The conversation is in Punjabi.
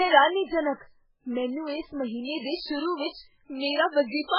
ਹੈਰਾਨੀਜਨਕ! ਮੈਨੂੰ ਇਸ ਮਹੀਨੇ ਦੇ ਸ਼ੁਰੂ ਵਿੱਚ ਮੇਰਾ ਵਜ਼ੀਫ਼ਾ